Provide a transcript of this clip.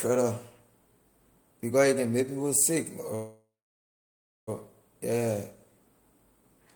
afraid of because a can make people sick yeah